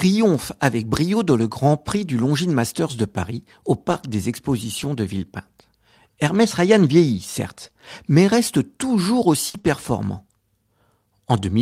triomphe avec brio dans le Grand Prix du Longines Masters de Paris au parc des expositions de Villepinte. Hermès Ryan vieillit, certes, mais reste toujours aussi performant. En